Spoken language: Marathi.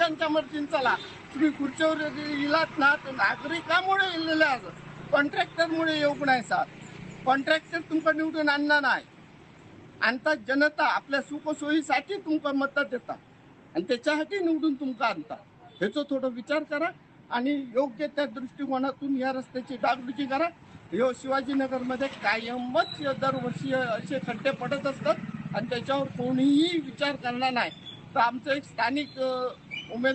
मर्जीन चला तुम्ही खुर्च्यावर इलात ना तर नागरिकामुळे इलेले आसा कॉन्ट्रॅक्टरमुळे येऊक नाही सर कॉन्ट्रॅक्टर तुमका निवडून आणणार नाही आणता जनता आपल्या सुखसोयीसाठी तुमका मत देता आणि त्याच्यासाठी निवडून तुमका आणता हेचो थोडा विचार करा आणि योग्य त्या दृष्टिकोनातून या रस्त्याची डागडुजी करा यो शिवाजीनगरमध्ये कायमच दरवर्षी असे खड्डे पडत असतात आणि त्याच्यावर कोणीही विचार करणार नाही तर आमचं एक स्थानिक उमेदवार